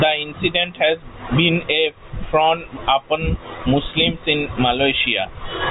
The incident has been a frown upon Muslims in Malaysia.